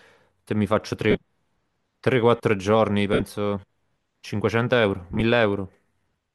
se mi faccio 3-4 giorni, penso 500 euro, 1000 euro.